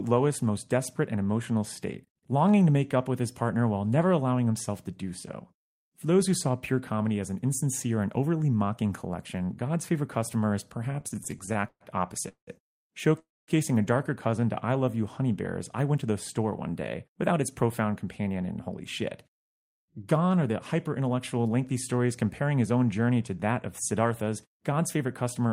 lowest, most desperate, and emotional state longing to make up with his partner while never allowing himself to do so. For those who saw pure comedy as an insincere and overly mocking collection, God's Favorite Customer is perhaps its exact opposite. Showcasing a darker cousin to I Love You Honeybear's, I went to the store one day without its profound companion and holy shit. Gone are the hyper intellectual, lengthy stories comparing his own journey to that of Siddhartha's. God's Favorite Customer